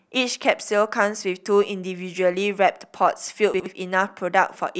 each capsule comes with two individually wrapped pods filled with enough product for